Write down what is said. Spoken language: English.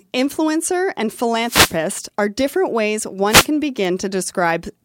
influencer, and philanthropist are different ways one can begin to describe